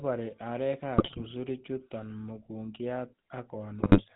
Borbori arekab susurichuton mukunkiat ak konunsi.